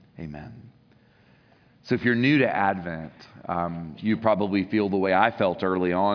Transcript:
Amen. So, if you're new to Advent, um, you probably feel the way I felt early on